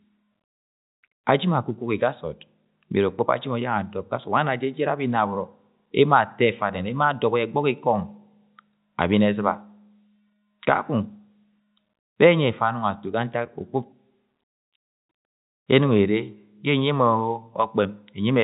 ajimọ akokogi ga sọọd wa ngẹ ẹna jẹ ejere abẹ inabọrọ emo ato ẹfa dẹnẹnẹ emo adọbọ yẹ ẹgbọgi kọng abini ẹzɨba, kakọng bẹ ẹnya ẹfa anọng ato ga ntak okpup ẹnọng ere yẹ enyi emo ọkpẹm ẹnyi emo